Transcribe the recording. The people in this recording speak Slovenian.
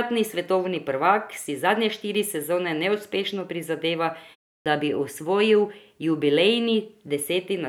svetovni prvak si zadnje štiri sezone neuspešno prizadeva, da bi osvojil jubilejni deseti